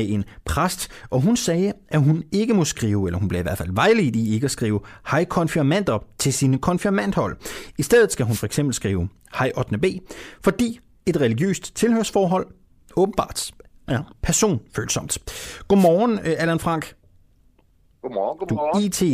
en præst, og hun sagde, at hun ikke må skrive, eller hun blev i hvert fald vejledt i ikke at skrive, hej konfirmander til sine konfirmandhold. I stedet skal hun for eksempel skrive, hej 8. B, fordi et religiøst tilhørsforhold åbenbart er personfølsomt. Godmorgen, øh, Allan Frank. Godmorgen, godmorgen. Du er